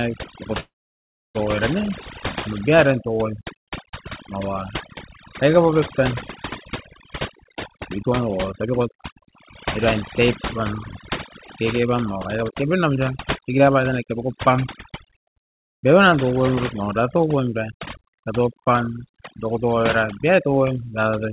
dokoto oiran ne mubiaren tokoit mawa kaikeva kup tan, bituan owo tapiokot erain teip pan deke pam nou aio kepe nanga, diki dabai danai eva kop pam bewa nan dokoi murut nawa ratokoi mara. A dokpam dokoto oira biat owain nangat oi.